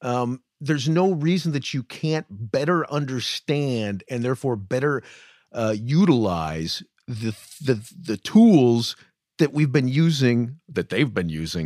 um, there's no reason that you can't better understand and therefore better uh, utilize the the the tools that we've been using, that they've been using